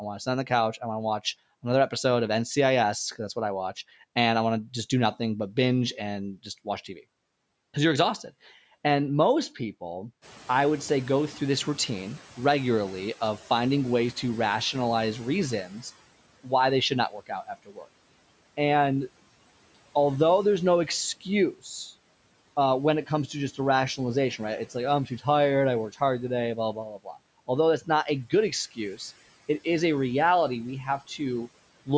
want to sit on the couch. I want to watch another episode of NCIS because that's what I watch. And I want to just do nothing but binge and just watch TV because you're exhausted. And most people, I would say, go through this routine regularly of finding ways to rationalize reasons why they should not work out after work. And although there's no excuse uh, when it comes to just a rationalization, right? It's like, oh, I'm too tired. I worked hard today, blah, blah, blah, blah. Although that's not a good excuse, it is a reality we have to